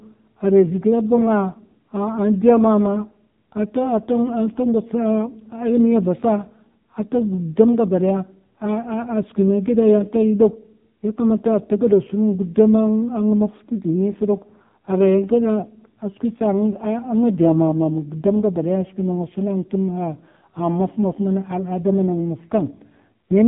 arai zhèhila vanga a ndè mama ata ngwats a alimya vasa, atag gudam gabadaya ahh skwin mè gèda yant dok ya kamata ta gada sun nga gudam ng maf tè duniya sdok, arai nga gada skwisa ahh nga dè mama gudam gabadaya a skwi man nga suna ta a mafmaf mana al'ada mana nganga maf kam nga